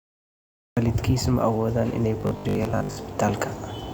Waalidkiis ma awoodaan inay ku daryeelaan isbitaalka.